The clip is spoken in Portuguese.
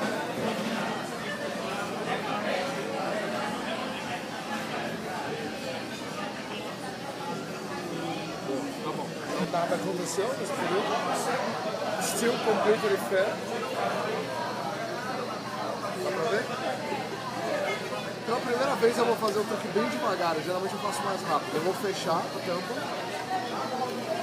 Bom, tá bom. Então, nada aconteceu nesse período. Still completely fair. Dá pra ver? a primeira vez eu vou fazer um truque bem devagar, geralmente eu faço mais rápido. Eu vou fechar o tampa.